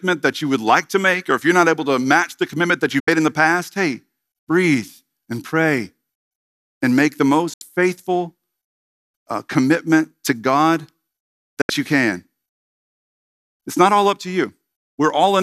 that you would like to make, or if you're not able to match the commitment that you made in the past, hey, breathe and pray and make the most faithful uh, commitment to God that you can. It's not all up to you. We're all in